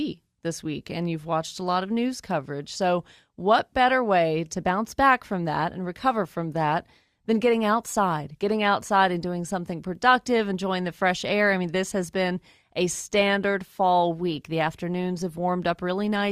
this week and you've watched a lot of news coverage. So, what better way to bounce back from that and recover from that than getting outside, getting outside and doing something productive, enjoying the fresh air? I mean, this has been a standard fall week. The afternoons have warmed up really